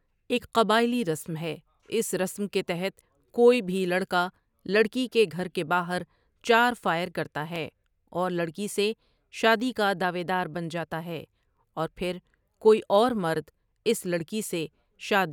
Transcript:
ایک قبائلی رسم ہے اس رسم کے تحت کوئی بھی لڑکا لڑکی کے گھر کے باہر چار فائر کرتا ہے اور لڑکی سے شادی کا دعویدار بن جاتا ہے اور پھر کوئی اور مرد اس لڑکی سے شادی